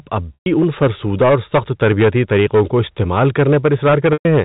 اب بھی ان فرسودہ اور سخت تربیتی طریقوں کو استعمال کرنے پر اصرار کر رہے ہیں!